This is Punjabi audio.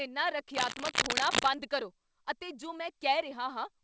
ਇੰਨਾ ਰੱਖਿਆਤਮਕ ਹੋਣਾ ਬੰਦ ਕਰੋ ਅਤੇ ਜੋ ਮੈਂ ਕਹਿ ਰਿਹਾ ਹਾਂ